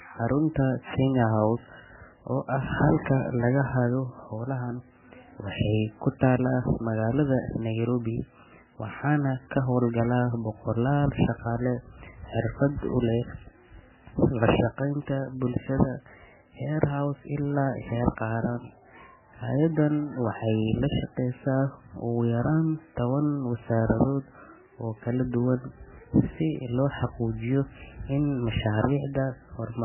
Xarunta Kenya House oo ah halka laga hago howlahaan, waxay ku taallaa magaalada Nairobi, waxaana ka howlgala boqolaal shaqaale xirfad u leh la shaqeynta bulshada heer hoose ilaa heer qaran. Hay’addan waxay la shaqeysaa ugu yaraan toban wasaaradood oo kala duwan si loo xaqiijiyo in mashaariicda hor.